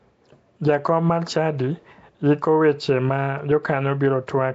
Jakom mar chadi yiko weche ma jokanyo biro twakie